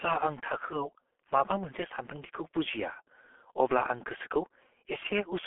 आं थाखोआव माबा मोनसे सानदांथिखौ बुजिया, अब्ला आं गोसोखौ एसे